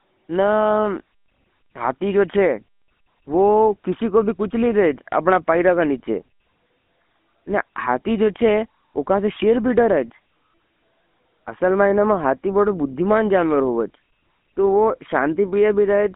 हाथी किसी को बी कुछली देज, अपना पाईड़ा का निचे। हाथी उका सा सिर भी डरेज। असल माईनमा हाथी बड़ो बुद्धिमान जानवर होईज। तो वो शांति ब्रिया भी रहेज,